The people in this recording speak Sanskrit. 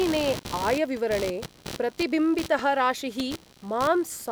आयविवरणे प्रतिबिम्बितः राशिः मां